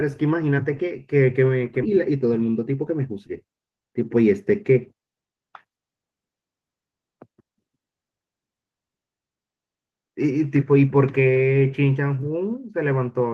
es que imagínate que, que, que me, que y, la- y todo el mundo tipo que me juzgue. Tipo, ¿y este qué? Y, y tipo, ¿y por qué Chin Chan Hun se levantó